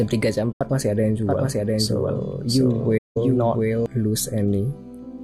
Jam 3 jam masih ada yang jual. So you will not lose any.